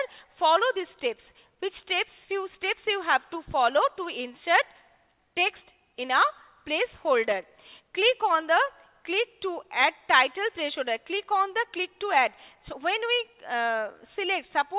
follow these steps which steps few steps you have to follow to insert text in a placeholder click on the click to add title placeholder click on the click to add so when we uh, select suppose